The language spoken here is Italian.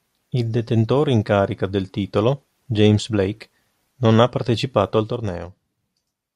Il detentore in carica del titolo, James Blake, non ha partecipato al torneo.